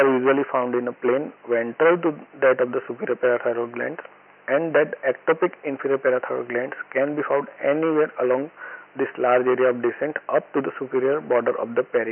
are usually found in a plane ventral to that of the superior parathyroid glands and that ectopic inferior parathyroid glands can be found anywhere along this large area of descent up to the superior border of the